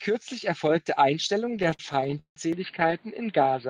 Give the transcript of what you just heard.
kürzlich erfolgte Einstellung der Feindseligkeiten in Gaza.